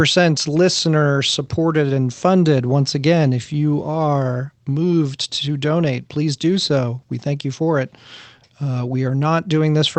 100% listener supported and funded. Once again, if you are moved to donate, please do so. We thank you for it. Uh, we are not doing this for